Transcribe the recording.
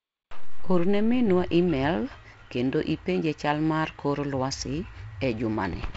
Orne minwa imel kendo ipenje chal mar kor lwasi e juma ni.